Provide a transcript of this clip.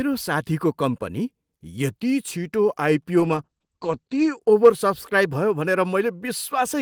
साथीको कम्पनी यति छिटो आइपिओमा कति ओभरसब्सक्राइब भयो भनेर मैले विश्वासै